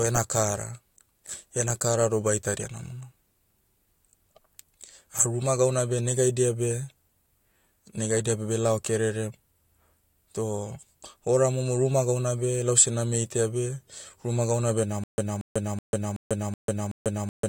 ena kara. Iena kara doh baitadia namonamo. Ruma gauna beh negaidia beh- negaidia beh belao kererem, toh, hora momo ruma gauna beh lause name itaia beh, ruma gauna beh namoherea.